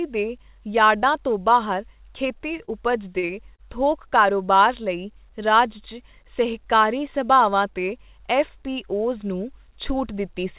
ਦੇ ਯਾਰਡਾਂ ਤੋਂ ਬਾਹਰ ਖੇਤੀ ਉਪਜ ਦੇ ਥੋਕ ਕਾਰੋਬਾਰ ਲਈ ਰਾਜ ਚ ਸਹਿਕਾਰੀ ਸਭਾਵਾਂ ਤੇ ਐੱਫ਼ ਪੀ ਓ ਜ਼ ਨੂੰ ਛੋਟ ਦਿੱਤੀ